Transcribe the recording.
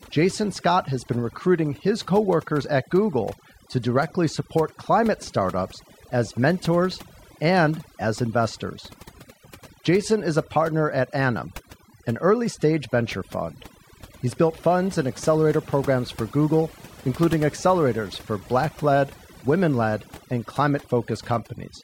Jason Scott has been recruiting his coworkers at Google to directly support climate startups as mentors and as investors. Jason is a partner at ANIM, an early stage venture fund. He's built funds and accelerator programs for Google, including accelerators for Black led, women led, and climate focused companies.